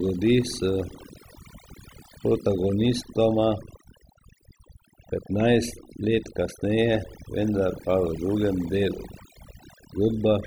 zgodi s protagonistoma petnajst let kasneje, vendar pa v drugem delu zgodba